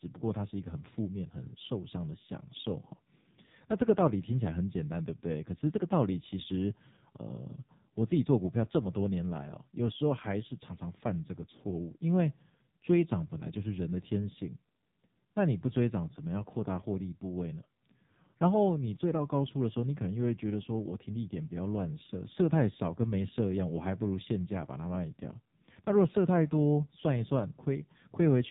只不过它是一个很负面、很受伤的享受哈。那这个道理听起来很简单，对不对？可是这个道理其实呃。我自己做股票这么多年来哦，有时候还是常常犯这个错误，因为追涨本来就是人的天性。那你不追涨，怎么样扩大获利部位呢？然后你追到高处的时候，你可能又会觉得说，我停利点比较乱设，设太少跟没设一样，我还不如现价把它卖掉。那如果设太多，算一算亏亏回去